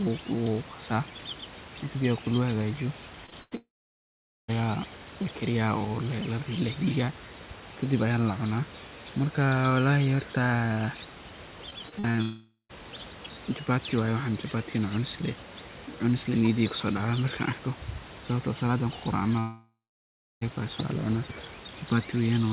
qasaa ,marka biyaha kulul lagu qaso ayaa lakariya ama lahagajiyaa ,kadib ayaa lacuna walahi horta .Horta chapati, lee waye waxan cunis lee maskax deyda kuso dacda markan arko ,sababto ah saladi ayan ku quracana ay kuheso waa lacuna